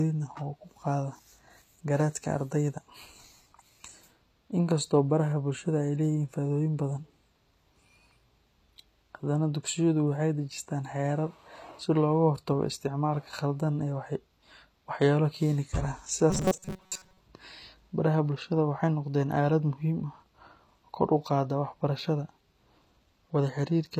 ah oo kor u qaada garashada ardayda. Inkastoo baraha bulshada ay leeyihiin faa’iidooyin badan, haddana dugsiyada waxay dejistaan xeerar si looga hortago isticmaalka qaldan iyo waxyaabaha keeni karo dhibaato. Sidaas darteed, baraha bulshada waxay noqdeen aalad muhiim ah oo kor u qaadda waxbarashada, wada-xiriirka,